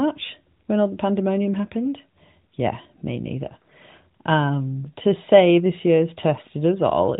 March when all the pandemonium happened? Yeah, me neither. Um, to say this year's tested us all